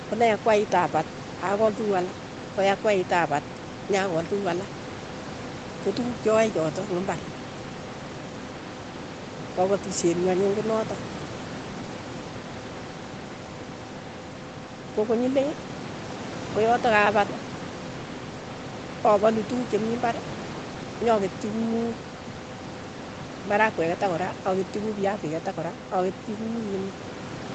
Konayakwait apat, akool tukul alak, koyakwait apat, nyakool tukuk alak, ko tukuk cha aae chotok eng' imbar, kapatishet nyu anyun konotok, ko konyilei koyatak kapati apalu tukuk che mii imbar, nyaketchi kuu marakwek keta kora, aketchi kufiasiik keta kora, aketchi kuu